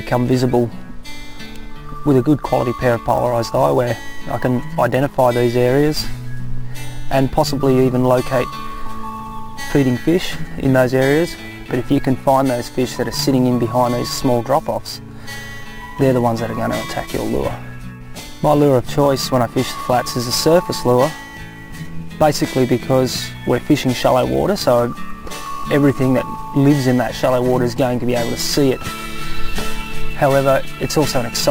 become visible with a good quality pair of polarised eyewear. I can identify these areas and possibly even locate feeding fish in those areas but if you can find those fish that are sitting in behind these small drop-offs, they're the ones that are going to attack your lure. My lure of choice when I fish the flats is a surface lure, basically because we're fishing shallow water, so everything that lives in that shallow water is going to be able to see it. However, it's also an